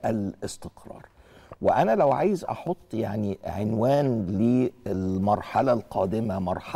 والاستقرار وانا لو عايز احط يعني عنوان للمرحله القادمه مرحله